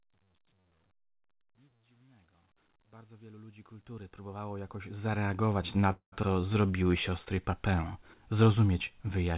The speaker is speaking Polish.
sugestywny symbol. Nic dziwnego, bardzo wielu ludzi kultury próbowało jakoś zareagować na to, co zrobiły siostry Papin, zrozumieć,